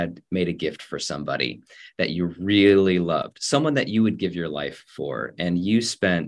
made a gift for somebody that you really loved, someone that you would give your life for, and you spent